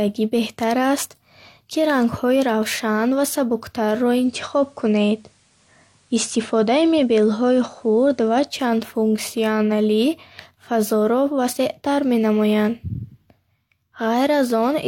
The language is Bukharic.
беҳтар аст, ки рангҳои равшан ва сабуктарро интихоб кунед. Истифодаи мебелҳои хурд ва чандфунксионалӣ фазоро васеътар менамояд. Ғайр аз он,